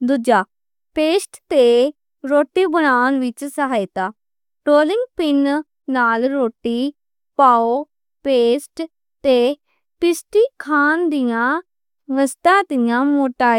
دوجا، پیسٹ تے روٹی بناؤن وِچ سہائتا۔ رولنگ پن نال روٹی، پاؤ، پیسٹ، پیسٹری اتے پیزا دی موٹائی